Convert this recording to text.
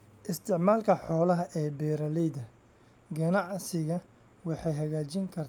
Isticmaalka xoolaha ee beeralayda ganacsiga waxay hagaajin